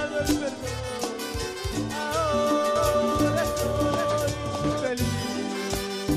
Canta